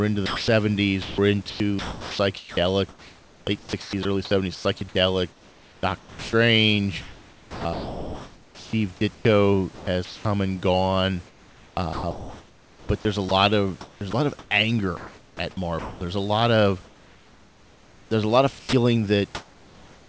into the '70s. We're into the psychedelic, late '60s, early '70s psychedelic. Doctor Strange, um, Steve Ditko has come and gone, um, but there's a lot of there's a lot of anger at Marvel. There's a lot of there's a lot of feeling that